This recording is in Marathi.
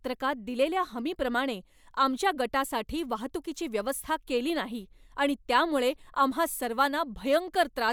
दिलेल्या हमीप्रमाणे आमच्या गटासाठी वाहतुकीची व्यवस्था केली नाही आणि त्यामुळे आम्हां सर्वांना भयंकर त्रास